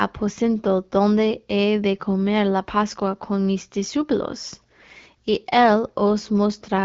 aposento donde he de comer la Pascua con mis discípulos? Y él os mostrará